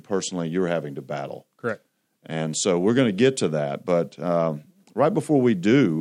personally you're having to battle. Correct. And so we're going to get to that, but um, right before we do,